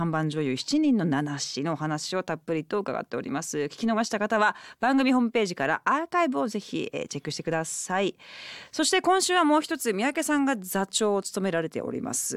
板女優7人の七七のお話をたっぷりと伺っております聞き逃した方は番組ホームページからアーカイブをぜひ、えー、チェックしてくださいそして今週はもう一つ三宅さんが座長を務められております